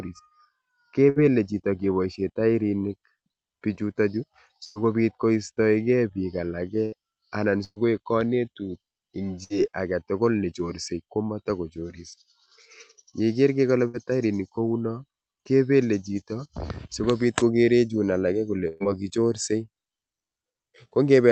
kebele chito keboisie tairinik bichutachu sigobit koistoegei biik alake anan sigoek kanetut eng' chi age tugul ne chorsei komatakochoris. Yeiger ke kalabi tairinik kouno, kebele chito sikobit kogere chun alage kole makichorsei. Ko ngebel